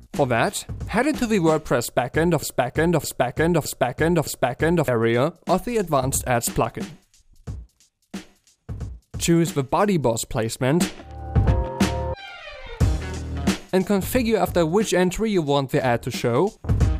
for that, head into the WordPress backend of area of the Advanced Ads plugin. Choose the BuddyBoss placement and configure after which entry you want the ad to show,